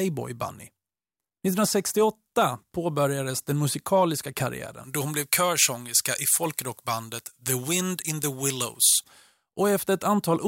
playboy-bunny. 1968 påbörjades den musikaliska karriären då hon blev körsångerska i folkrockbandet The Wind in the Willows. Och efter ett antal